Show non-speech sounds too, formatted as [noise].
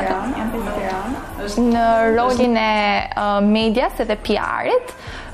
Jam Tiranë. [laughs] në rolin e medias edhe PR-it,